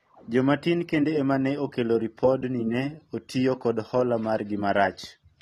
jomatin kende ema ne okel ripod ni ne otiyo kod hola margi marach